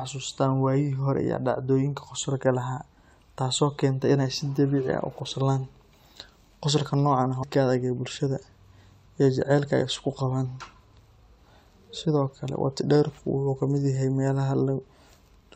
xasuustaan waayihii hore iyo dhacdooyinka qosolka lahaa, taasoo keenta in ay si dabiici ah u qoslaan. Qosolka noocan ah xiriirka adag ee bulshada iyo jacaylka ay isu qabaan. Sidoo kale, wati dherku wuxuu ka mid yahay meelaha lagu